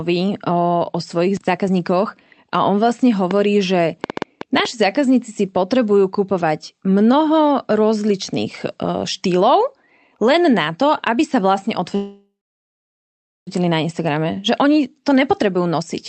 o, o svojich zákazníkoch a on vlastne hovorí, že naši zákazníci si potrebujú kupovať mnoho rozličných e, štýlov, len na to, aby sa vlastne odfotili na Instagrame. Že oni to nepotrebujú nosiť.